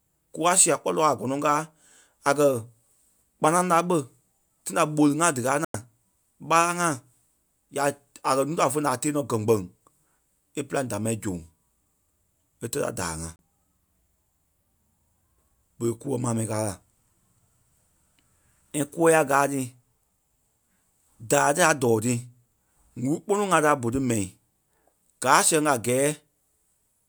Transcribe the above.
Kûɛ a sia kpɔ́ ǹɔɔ a gɔnɔŋ káa a kɛ̀ kpanaŋ la ɓé tãi da ɓóli ŋa díkaa ɓála ŋa ya a kɛ̀ núu da fe naa a tée nɔ gɛkpeŋ e pîlaŋ da ma e zoŋ e tɛ̀ la daai ŋa. Berei kûɛ maa mɛni kàa la. And kûɛ ya gáa ti daai tí a dɔɔ ti ŋ̀úrui kpune ŋai da bu ti mɛi gáa a sɛŋ a gɛɛ